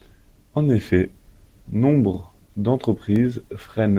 En effet, nombre d’entreprises freinent